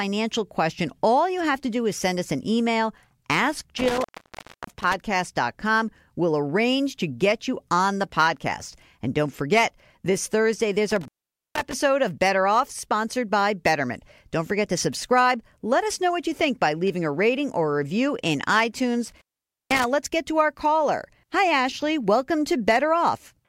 financial question, all you have to do is send us an email, ask betteroffpodcast.com. We'll arrange to get you on the podcast. And don't forget, this Thursday, there's episode of Better Off sponsored by Betterment. Don't forget to subscribe. Let us know what you think by leaving a rating or a review in iTunes. let's get to our caller. Hi, Ashley. Welcome to Better Off.